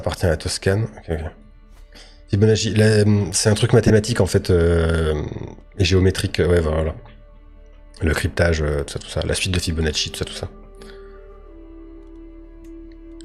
appartient à la Toscane. c'est un truc mathématique en fait, euh, et géométrique, ouais voilà. Le cryptage, euh, tout ça, tout ça, la suite de Fibonacci, tout ça, tout ça.